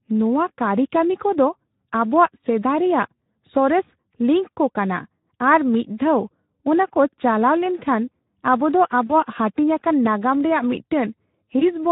ᱱᱚᱶᱟ ᱠᱟᱹᱨᱤᱠᱟᱹᱢᱤ ᱠᱚᱫᱚ ᱟᱵᱚᱣᱟᱜ ᱥᱮᱫᱟᱭ ᱨᱮᱭᱟᱜ ᱥᱚᱨᱮᱥ ᱞᱤᱝᱠ ᱠᱚ ᱠᱟᱱᱟ, ᱟᱨ ᱢᱤᱫ ᱫᱷᱟᱣ ᱚᱱᱟᱠᱚ ᱪᱟᱞᱟᱣ ᱞᱮᱱᱠᱷᱟᱱ, ᱟᱵᱚ ᱫᱚ ᱟᱵᱚᱣᱟᱜ ᱦᱟᱹᱴᱤᱧ ᱟᱠᱟᱱ ᱱᱟᱜᱟᱢ ᱨᱮᱭᱟᱜ ᱢᱤᱫᱴᱟᱝ ᱦᱤᱸᱥ ᱵᱚᱱ